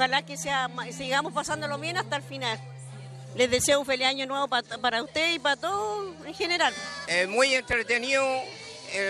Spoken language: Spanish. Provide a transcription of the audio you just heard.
ojalá que sigamos pasándolo bien hasta el final. Les deseo un feliz año nuevo para, para usted y para todos en general. muy entretenido el